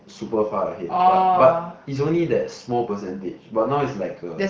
super far ahead but but it's only that small percentage but now it's like a